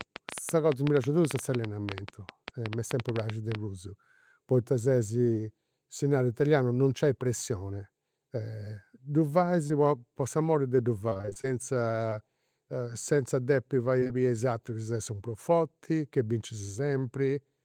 sa cosa chi mi praxit de prus est s'allenamentu. M'est sempri praxiu de prus ses, si narat in italianu, non c'è pressione, ddu fais po po s'amori de ddu fai, senza, senza depi fai a biri a is aterus chi ses su prus forti, chi bincis sempri.